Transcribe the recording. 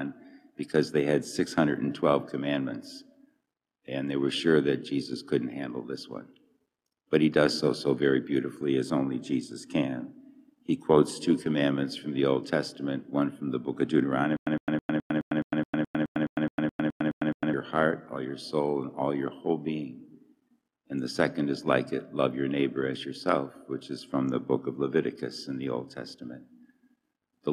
because they had 612 commandments and they were sure that Jesus couldn't handle this one. But he does so so very beautifully as only Jesus can. He quotes two commandments from the Old Testament, one from the book of Deuteronomy, your heart, all your soul, and all your whole being. And the second is like it, love your neighbor as yourself, which is from the book of Leviticus in the Old Testament. The